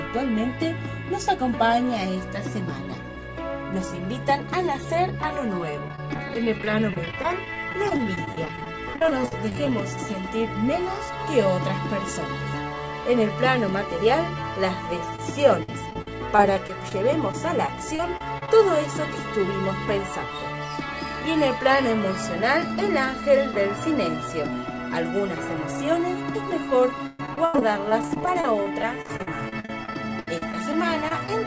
espiritualmente nos acompaña esta semana. Nos invitan a nacer a lo nuevo. En el plano mental, la envidia. No nos dejemos sentir menos que otras personas en el plano material las decisiones para que llevemos a la acción todo eso que estuvimos pensando. Y en el plano emocional, el ángel del silencio. Algunas emociones es mejor guardarlas para otra semana. Esta semana